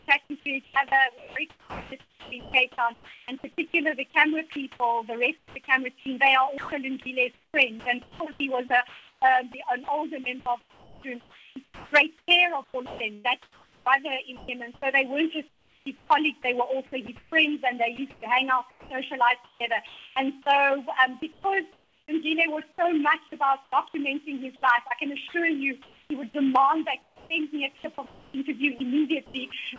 chatting to each other. We're very close in the team in Cape Town, and particularly the camera people, the rest of the camera team, they are also Lungile's friends. And because he was a, um, the, an older member of the newsroom, he took great care of all of them. That was the brother in him, and so they weren't just his colleagues, they were also his friends, and they used to hang out and socialize together. And so um, because Lungile was so much about documenting his life. I can assure you he would demand that you send me a clip of this interview immediately